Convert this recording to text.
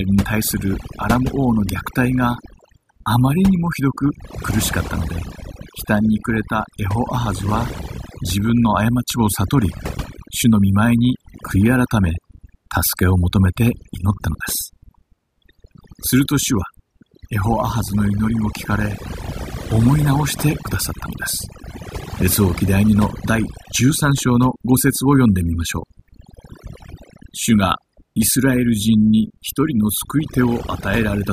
ルに対するアラム王の虐待があまりにもひどく苦しかったので、悲嘆に暮れたエホアハズは自分の過ちを悟り、主の見舞いに悔い改め、助けを求めて祈ったのです。すると主は、エホアハズの祈りを聞かれ、思い直してくださったのです。列王記第2の第13章の五節を読んでみましょう。主がイスラエル人に一人の救い手を与えられた